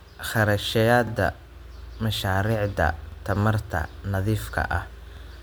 Kharashyada mashaariicda tamarta nadiifka ah